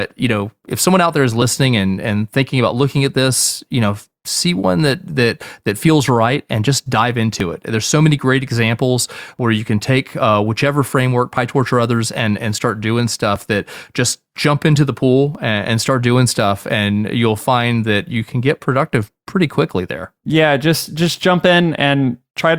you know, if someone out there is listening and and thinking about looking at this, you know, see one that that that feels right and just dive into it. There's so many great examples where you can take uh, whichever framework, PyTorch or others, and and start doing stuff that just jump into the pool and, and start doing stuff, and you'll find that you can get productive pretty quickly there. Yeah, just just jump in and try